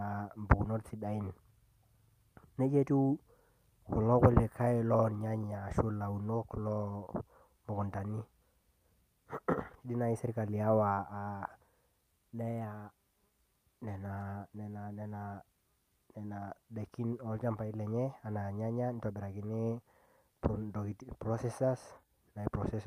impukunot sidain nejia etiu kulo kulikai loo irnyanya ,loo imukuntani kidim naaji sirkali awa neya nena dakin oo ilchambai lenye enaa inyanya nitobirakini processes' naipurosesie